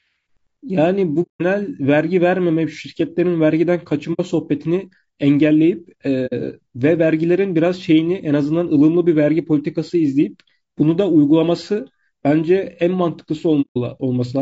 Yani bu genel vergi vermeme, şirketlerin vergiden kaçınma sohbetini engelleyip e, ve vergilerin biraz şeyini en azından ılımlı bir vergi politikası izleyip bunu da uygulaması bence en mantıklısı olmalı, olması